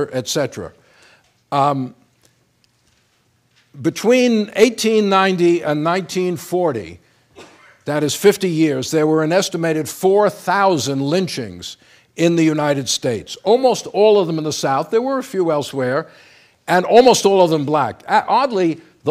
etc. Um, between 1890 and 1940, that is 50 years, there were an estimated 4,000 lynchings in the United States. Almost all of them in the South, there were a few elsewhere, and almost all of them black. Oddly, the